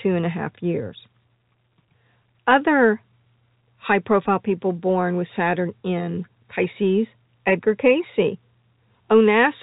two and a half years. Other high profile people born with Saturn in Pisces, Edgar Cayce, Onassis,